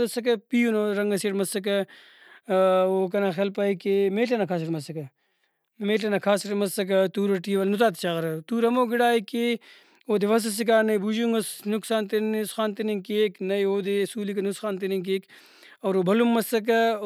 اسکہ پیہنو رنگ سے اٹ مسکہ او کنا خیال پائے کہ میل ئنا کھاس اٹ مسکہ میل ئنا کھاس اٹ مسکہ تورو ٹی نُتاتے شاغارہ ۔تورو ہمو گڑائے کہ اودے وس سے کا نہ بژونگ ئس نقصان تیک نسخان تننگ کیک نئے اودے سُولک ئس نسخان تننگ کیک اور او بھلن مسکہ